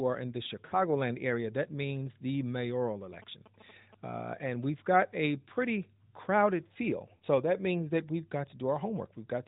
are in the Chicagoland area, that means the mayoral election, uh, and we've got a pretty crowded feel. So that means that we've got to do our homework. We've got